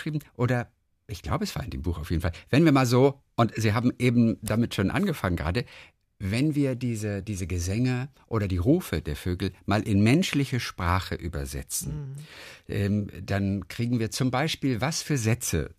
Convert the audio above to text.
oder ich glaube, es war in dem Buch auf jeden Fall, wenn wir mal so, und Sie haben eben damit schon angefangen gerade, wenn wir diese, diese Gesänge oder die Rufe der Vögel mal in menschliche Sprache übersetzen, mhm. ähm, dann kriegen wir zum Beispiel was für Sätze